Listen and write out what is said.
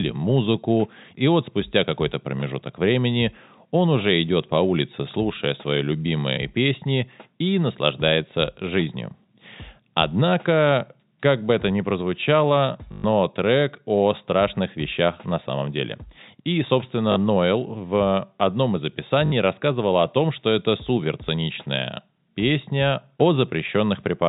музыку, и вот спустя какой-то промежуток времени он уже идет по улице, слушая свои любимые песни и наслаждается жизнью. Однако, как бы это ни прозвучало, но трек о страшных вещах на самом деле. И, собственно, Ноэл в одном из описаний рассказывал о том, что это суперциничная Песня о запрещенных